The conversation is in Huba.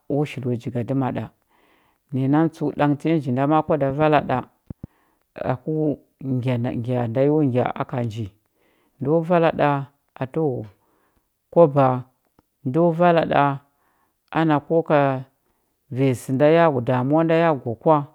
o shilo jigadəma ɗa naya nan tsəu ɗang tanyi nji nda ma a kwa da vala ɗa aku ngya na ngya nda yo ngya ka nji ndo vala ɗa təwa kwaba ndo vala ɗa ana ko kavanya sə nda damuwa da ya gwa kwa